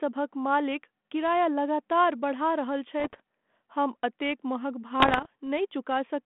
सभक मालिक किराया लगातार बढ़ा रहल छथि, हम एतेक महग भाड़ा नहि चुका सकब।